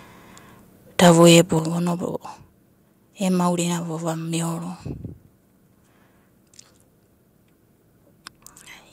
da voebo vonobo'o em maurina em maurina vova meoroa.